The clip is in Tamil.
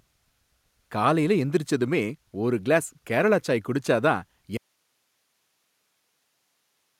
காலையில எந்திரிச்சதுமே ஒரு கிளாஸ் கேரளா சாய் குடிச்சா தான்